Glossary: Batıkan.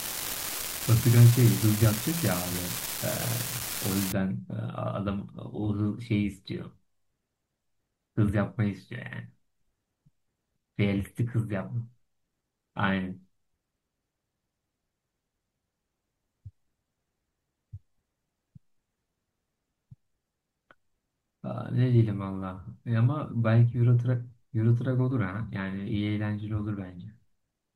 Batıkan şey hız yapacak ya abi. Ee, o yüzden e, adam o hız, şeyi istiyor. Hız yapmayı istiyor yani. Realistik kız yapma. Aynen. Aa, ne diyelim valla. E ama belki Euro Truck, Euro Truck olur ha. Yani iyi eğlenceli olur bence.